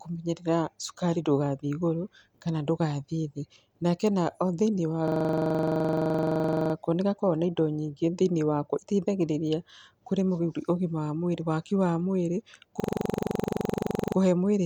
kũmenyerera cukari ndũgathiĩ igũrũ kana ndũgathiĩ thĩ. O thĩiniĩ wako nĩgakoragwo na indo nyingĩ thĩinĩ wako nĩgateithagĩrĩria harĩ ũgima wa mwĩrĩ, waki wa mwĩrĩ kũhe mwĩrĩ